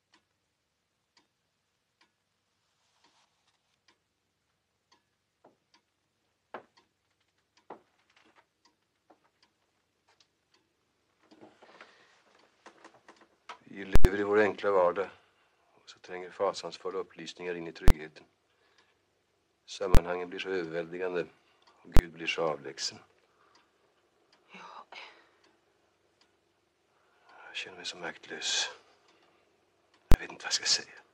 Vi lever i vår enkla vardag och så tränger fasansfulla upplysningar in i tryggheten. Sammanhangen blir så överväldigande och Gud blir så avlägsen. Ja. Jag känner mig så maktlös. Jag vet inte vad jag ska säga.